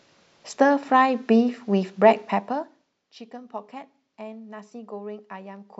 Stir Fry Beef with Black Pepper Chicken Pocket and Nasi Goreng Ayam